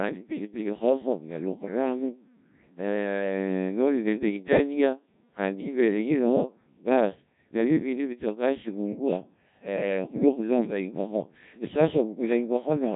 khandi pilipili khokho onyala khurama noli ninda idania khandi ibere niilaho ingakho na sasa obukula ingokho